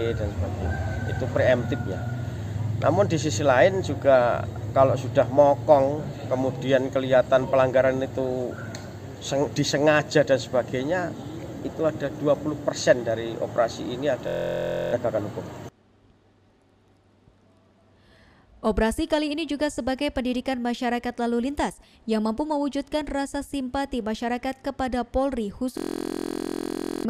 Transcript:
dan sebagainya itu preemptifnya namun di sisi lain juga kalau sudah mokong kemudian kelihatan pelanggaran itu disengaja dan sebagainya itu ada 20% dari operasi ini adalah penegakan hukum. Operasi kali ini juga sebagai pendidikan masyarakat lalu lintas yang mampu mewujudkan rasa simpati masyarakat kepada Polri khususnya